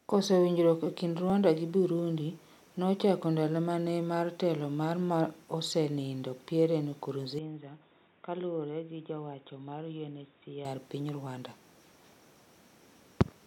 Koso winjruok e kind Rwanda gi Burundi nochako ndalo manene mar telo mar mosenindo Pierre Nkurunziza kaluwore gi ja wacho mar UNHCR piny Ruanda